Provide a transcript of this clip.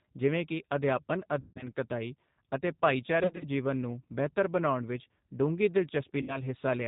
ਜਿਵੇਂ ਕਿ ਅਧਿਆਪਨ ਕਤਾਈ ਅਤੇ ਭਾਈਚਾਰੇ ਦੇ ਜੀਵਨ ਨੂੰ ਬਿਹਤਰ ਬਣਾਉਣ ਵਿੱਚ ਡੂੰਘੀ ਦਿਲਚਸਪੀ ਹਿੱਸਾ ਲਿਆ।